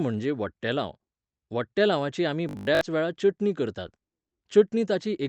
म्हणजें वट्टेलांव. वट्टेलांवाची आमी बऱ्याच वेळा चटणी करतात. चटणी ताची